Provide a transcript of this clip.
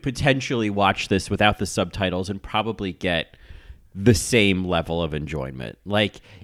potentially watch this without the subtitles and probably get the same level of enjoyment. Like